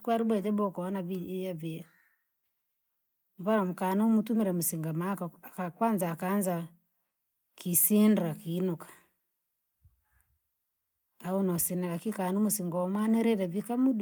kwaruba keboka vana via. Va ka mtungila msimakho, kwanza akanza kisindra kiruka. Auna sina hakika singomanyirire